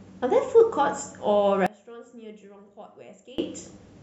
are there food courts or restaurants near Jurong Port West Gate